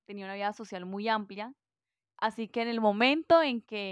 tenía una vida social muy amplia. Así que en el momento en que